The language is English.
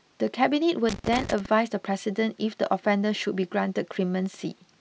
the cabinet will then advise the president if the offender should be granted clemency